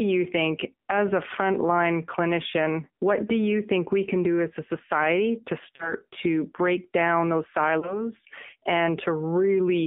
you think, as a frontline clinician, what do you think we can do as a society to start to break down those silos and to really